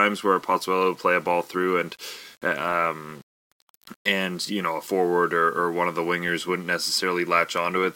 times where Pozuelo would play a ball through and. Um, and you know a forward or, or one of the wingers wouldn't necessarily latch onto it